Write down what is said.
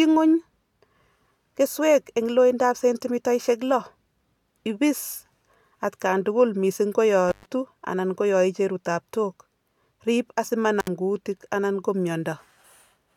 nguny keswek eng loindab sentimitaisiek lo, ibis atkan tugul mising ko yo rutu anan ko yo icheru taptook, riip asi manam kuutik ana ko miondo.